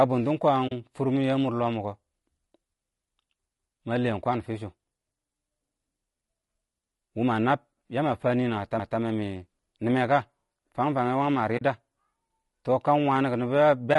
bʊntɪɪn kwən fʊrmɪn ə mʊr ɪng lɔɔ kɔ, məlɛɛn kwən ɪng fɪshʊ,mʊ mə nəbb, yəə mə fəə nɪnɛng ə təmɛ mɪn nɪmɛ kə, fəng-fəng ɪng wəəng mə rɪdə? tɔ kə ɪng wənɪ kɔ nɪbɔbɛ